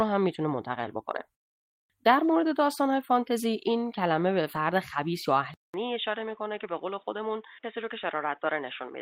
رو هم میتونه منتقل بکنه در مورد داستانهای فانتزی این کلمه به فرد خبیس یا اهریمنی اشاره میکنه که به قول خودمون کسی رو که شرارت داره نشون میده